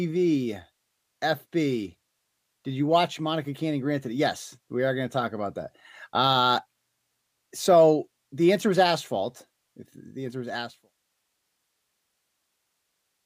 FB. Did you watch Monica Cannon Granted? Yes, we are going to talk about that. Uh, so the answer was asphalt. If the answer was asphalt, she's not joking. She